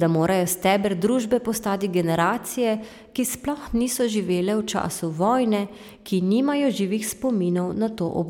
da morajo steber družbe postati generacije, ki sploh niso živele v času vojne, ki nimajo živih spominov na to